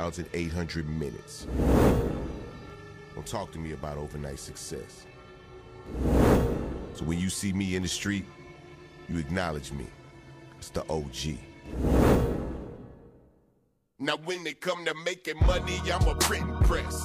minutes. Don't talk to me about overnight success. So when you see me in the street, you acknowledge me. It's the OG. Now when it come to making money, I'm a printing press.